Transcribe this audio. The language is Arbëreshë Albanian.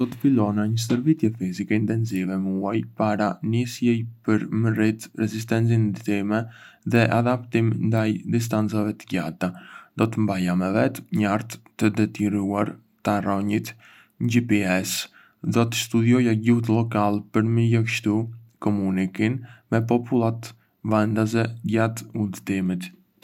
Do të fillonja një stërvitje fizike intensive muaj para nisjes për me rritë rezistencën time dhe adaptimin ndaj distancave të gjata. Do të mbaja me vete një hartë të detajuar të rajonit, një GPS, dhe do të studioja gjuhët lokale për me lehtësu komunikimin me popullatat vendase gjatë udhëtimit.